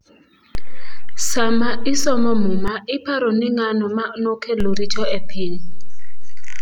' Sama isomo Muma, iparo ni ng'ano ma nokelo richo e piny? '